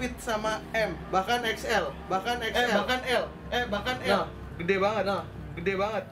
fit sama M bahkan XL eh bahkan L nah gede banget